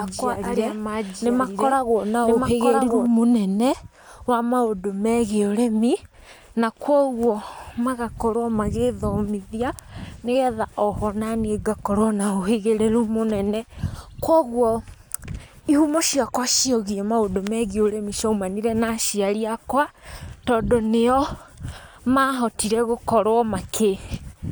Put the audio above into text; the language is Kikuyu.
akwa arĩa manjiarire, nĩ makoragwo na ũhĩgĩrĩru mũnene, wa maũndũ megiĩ ũrĩmi, na koguo magakorwo magĩthomithia, nĩgetha oho naniĩ ngakorwo na ũhĩgĩrĩru mũnene, koguo ihumo ciakwa ciĩgiĩ maũndũ megiĩ ũrĩmi ciaumanire na aciari akwa, tondũ nio mahotire gũkorwo makĩ